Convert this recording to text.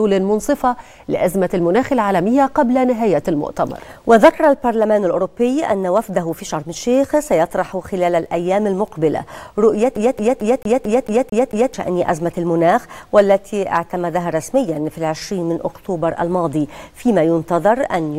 منصفة لأزمة المناخ العالمية قبل نهاية المؤتمر وذكر البرلمان الأوروبي أن وفده في شرم الشيخ سيطرح خلال الأيام المقبلة رؤيته بشأن أزمة المناخ والتي اعتمدها رسميا في العشرين من أكتوبر الماضي فيما ينتظر أن